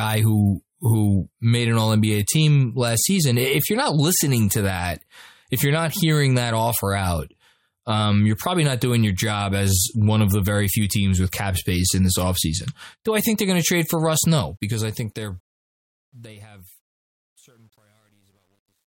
guy who, who made an all NBA team last season, if you're not listening to that, if you're not hearing that offer out, um, you're probably not doing your job as one of the very few teams with cap space in this offseason. Do I think they're going to trade for Russ? No, because I think they're they have certain priorities about what this